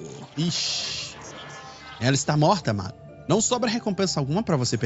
Ixi. Ela está morta, mago. Não sobra recompensa alguma para você